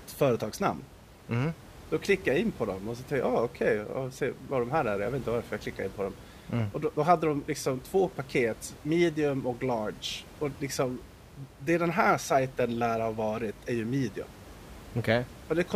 företagsnamn. Mm. Då klickade jag in på dem och så tänkte jag, ah, okej, okay, se vad de här är. Jag vet inte varför jag klickade in på dem. Mm. Och då, då, hade de liksom två paket, medium och large. Och liksom, det den här sajten lär ha varit är ju medium. Okay. Och det